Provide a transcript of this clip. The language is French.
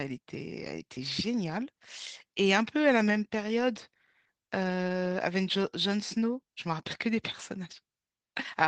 elle était, elle était géniale. Et un peu à la même période, euh, avec Jo- Jon Snow, je me rappelle que des personnages. Ah